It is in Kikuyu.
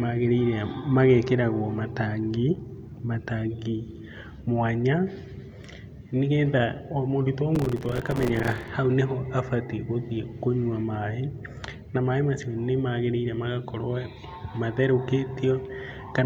nĩmagĩrĩire magekĩragwo matangi, matangi mwanya, nĩgetha o mũrutwo o mũrutwo akamenyaga hau nĩho abatiĩ gũthiĩ kũnyua maĩ. Na, maĩ macio nĩmagĩrĩire magakorwo matherũkĩtio kana